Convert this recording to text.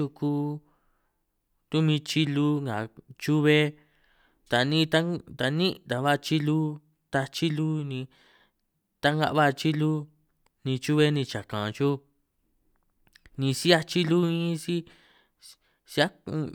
chuku run' bin chilu nga chubbe, ta ni tan ta ninj ta ba chilu taaj chilu ni ta'nga' ba chilu ni chubbe ni chakan chuj, ni si 'hiaj chilu bin si si'hia' un'